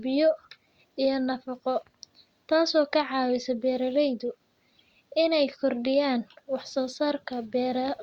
biyo iyo nafaqo, taasoo ka caawisa beeralayda inay kordhiyaan wax-soo-saarka